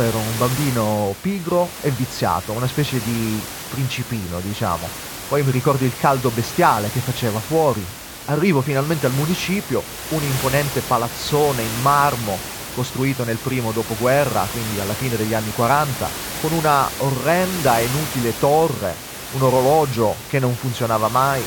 ero un bambino pigro e viziato, una specie di principino, diciamo. Poi mi ricordo il caldo bestiale che faceva fuori. Arrivo finalmente al municipio, un imponente palazzone in marmo, costruito nel primo dopoguerra, quindi alla fine degli anni 40, con una orrenda e inutile torre, un orologio che non funzionava mai.